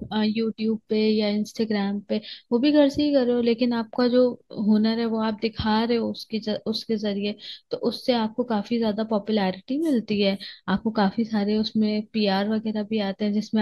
YouTube पे या Instagram पे वो भी घर से ही कर रहे हो लेकिन आपका जो हुनर है वो आप दिखा रहे हो उसकी ज- उसके जरिए तो उससे आपको काफी ज्यादा पॉपुलैरिटी मिलती है आपको काफी सारे उसमें पीआर वगैरह भी आते हैं जिसमें